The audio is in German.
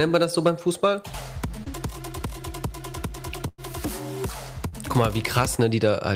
Nennen wir das so beim Fußball? Guck mal, wie krass, ne, die da halt